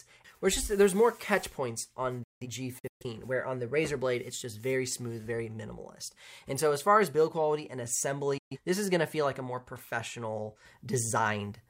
where it's just there's more catch points on the G15, where on the Razer Blade, it's just very smooth, very minimalist. And so as far as build quality and assembly, this is gonna feel like a more professional designed